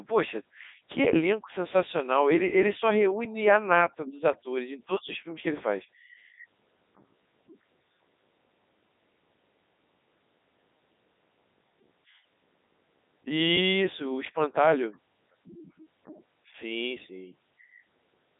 Poxa, que elenco sensacional! Ele, ele só reúne a nata dos atores em todos os filmes que ele faz. Isso, o espantalho. Sim, sim.